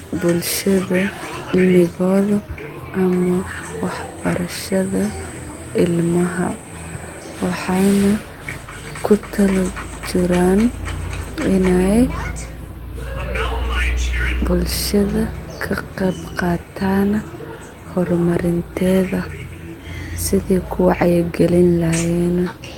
bulshada cilmogoda ama waxbarashada ilmaha, waxayna kutalajiraan inay bulshada kagebgatan hormarinteda, sidii kuwacyi galinlaxayen .